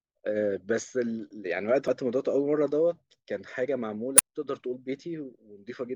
أه، بس ال... يعني وقت وقت ما دقته أول مرة دوت كان حاجة معمولة تقدر تقول بيتي ونضيفة